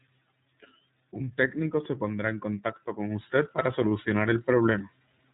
Un técnico se pondrá en contacto con usted para solucionar el problema